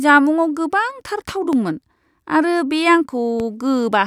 जामुङाव गोबांथार थाव दंमोन आरो बे आंखौ